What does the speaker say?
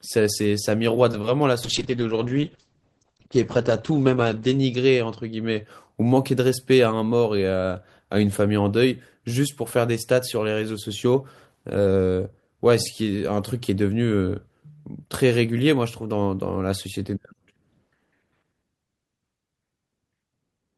ça, c'est ça miroite vraiment la société d'aujourd'hui qui est prête à tout, même à dénigrer entre guillemets ou manquer de respect à un mort et à, à une famille en deuil, juste pour faire des stats sur les réseaux sociaux. Euh, ouais, ce qui est un truc qui est devenu euh, très régulier, moi, je trouve, dans, dans la société.